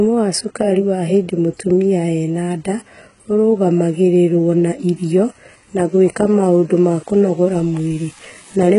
wa cukari wa hĩndĩ mũtumia ena nda ũrũgamagĩrĩrũo na irio na gwĩka maũndũ ma kũnogora mwĩrĩ, na